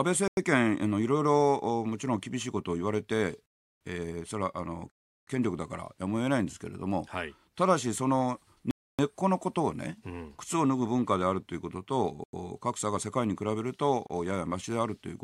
倍政権へのいろいろもちろん厳しいことを言われて、えー、それはあの権力だからやむを得ないんですけれども、はい、ただしその根っこのことをね、靴を脱ぐ文化であるということと、格差が世界に比べるとややましであるというこ